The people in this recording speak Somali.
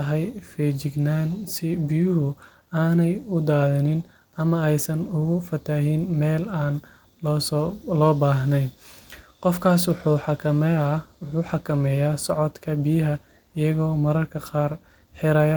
tahay feejignaan si biyuhu aanay u daadineen ama aysan ugu fatahin meel aan loo baahnayn qofkaas wuxuu xakameeyaa socodka biyaha isagoo mararka qaar xiraya